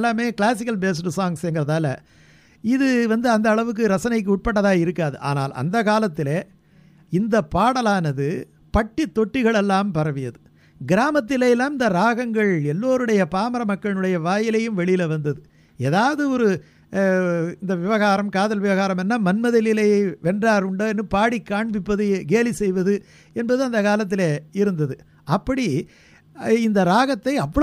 எல்லாமே classical based சாங்ஸுங்கிறதால இது வந்து அந்த அளவுக்கு ரசனைக்கு உட்பட்டதாக இருக்காது ஆனால் அந்த காலத்தில் இந்த பாடலானது பட்டி தொட்டிகளெல்லாம் பரவியது கிராமத்திலெல்லாம் இந்த ராகங்கள் எல்லோருடைய பாமர மக்களுடைய வாயிலையும் வெளியில் வந்தது ஏதாவது ஒரு இந்த விவகாரம் காதல் விவகாரம் என்ன மன்மதலிலேயே வென்றார் உண்டுன்னு பாடி காண்பிப்பது கேலி செய்வது என்பது அந்த காலத்தில் இருந்தது அப்படி இந்த ராகத்தை அவ்வளோ